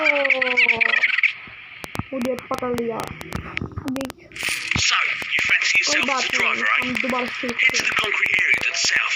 पकड़ लिया So, you fancy yourself as a driver, right? Head to the concrete area that's south.